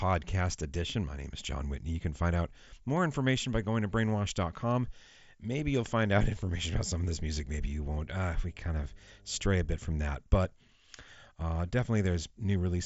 podcast edition. My name is Jon Whitney. You can find out more information by going to brainwashed.com Maybe you'll find out information about some of this music. Maybe you won't. Uh, we kind of stray a bit from that, but uh, definitely there's new release